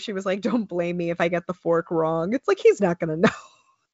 she was like, don't blame me if I get the fork wrong. It's like, he's not going to know.